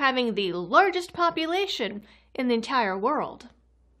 having the largest population in the entire world.